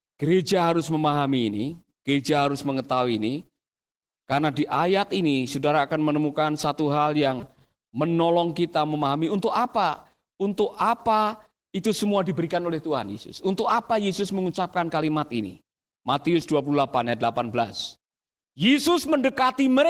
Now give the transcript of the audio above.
Gereja harus memahami ini, gereja harus mengetahui ini, karena di ayat ini saudara akan menemukan satu hal yang menolong kita memahami untuk apa, untuk apa itu semua diberikan oleh Tuhan Yesus. Untuk apa Yesus mengucapkan kalimat ini? Matius 28 ayat 18. Yesus mendekati